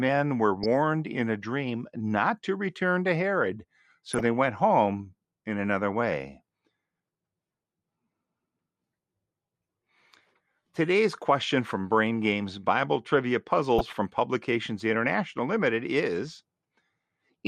men were warned in a dream not to return to Herod, so they went home in another way. Today's question from Brain Games Bible Trivia Puzzles from Publications International Limited is